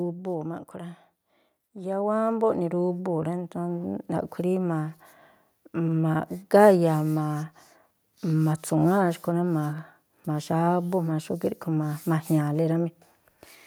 na̱rubuu̱ má a̱ꞌkhui̱ rá. Yáá wámbóꞌ ni̱rubuu̱ rá, a̱ꞌkhui̱ rí ma̱ꞌgáya̱a̱ ma̱ ma̱tsu̱wáa̱n xkui̱ rá, jma̱a xábú jma̱a xógíꞌ ríꞌkhui̱ ma̱ ma̱jña̱a̱le rá mí.